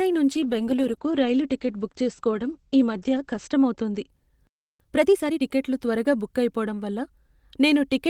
నుంచి బెంగుళూరుకు రైలు టికెట్ బుక్ చేసుకోవడం ఈ మధ్య కష్టమౌతోంది. ప్రతిసారీ టిక్కెట్లు త్వరగా బుక్ అయిపోవడం వల్ల నేను టికెట్